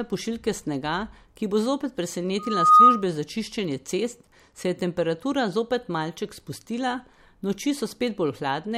pošiljke snega, ki bo zopet presenetila službe za čiščenje cest, se je temperatura zopet malček spustila, noči so spet bolj hladne,